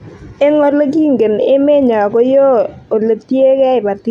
Eng' ole kingen emenyo ko yoo ole tiegei